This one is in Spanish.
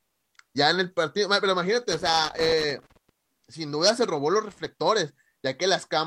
ya en el partido, pero imagínate, o sea, eh, sin duda se robó los reflectores, ya que las cámaras